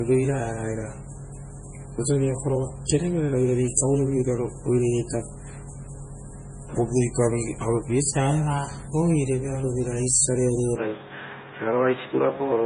raiava eisiviraga